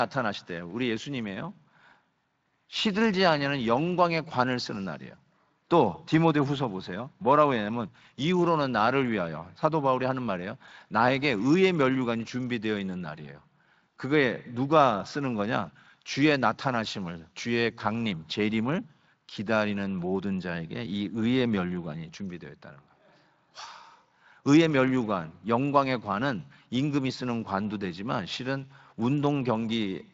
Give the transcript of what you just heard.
나타나시대요. 우리 예수님이에요. 시들지 아니하는 영광의 관을 쓰는 날이에요. 또 디모데 후서 보세요. 뭐라고 했냐면 이후로는 나를 위하여 사도 바울이 하는 말이에요. 나에게 의의 면류관이 준비되어 있는 날이에요. 그게 누가 쓰는 거냐? 주의 나타나심을 주의 강림 재림을 기다리는 모든 자에게 이 의의 면류관이 준비되어 있다는 거예요. 의의 면류관, 영광의 관은 임금이 쓰는 관도 되지만 실은 운동 경기